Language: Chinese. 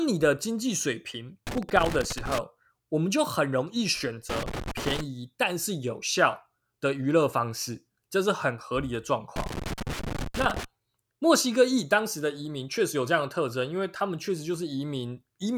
你的经济水平不高的时候，我们就很容易选择便宜但是有效的娱乐方式，这是很合理的状况。那墨西哥裔当时的移民确实有这样的特征，因为他们确实就是移民，移